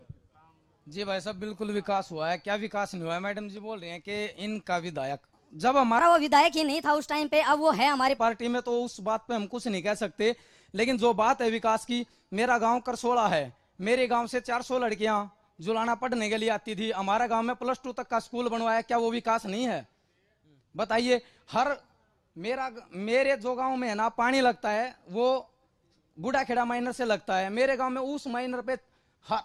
जी भाई साहब बिल्कुल विकास हुआ है क्या विकास नहीं हुआ है मैडम जी बोल रहे हैं कि इनका विधायक जब हमारा वो विधायक ही नहीं था उस टाइम पे अब वो है हमारी पार्टी में तो उस बात पे हम कुछ नहीं कह सकते लेकिन जो बात है विकास की मेरा गांव करसोड़ा है मेरे गांव से 400 लड़कियां जुलाना पढ़ने के लिए आती थी हमारा गांव में प्लस टू तक का स्कूल बनवाया क्या वो विकास नहीं है बताइए हर मेरा मेरे जो गांव में है ना पानी लगता है वो गुडाखेड़ा माइनर से लगता है मेरे गांव में उस माइनर पे